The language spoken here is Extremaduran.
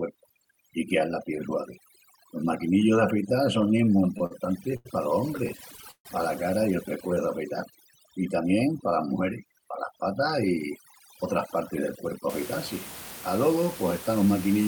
cuerpu i queal la piel suavi. Los maquinillus d'afeital sonin mu emportantis palos ombris, pala cara i el pescueçu afeital. I tamién palas mugeris, palas patas i otras partis del cuerpu afeital-si. Alogu pos están los maquinillus